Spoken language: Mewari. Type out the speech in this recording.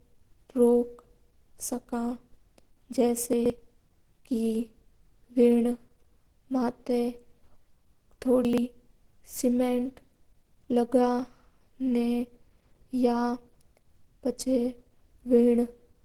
रोक सका का। विन माथे सीमेंट लगी ना या